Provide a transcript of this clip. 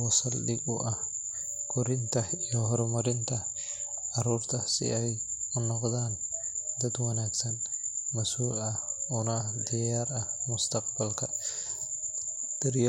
saldhig u ah korinta iyo horumarinta carruurta si ay u noqdaan dad wanaagsan, mas’uul ah, una diyaar ah mustaqbalka. Daryeelka